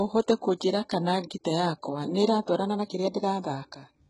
ũhote kũnjĩra kana ngita yakwa nĩiratwarana na kĩria ndĩrathaka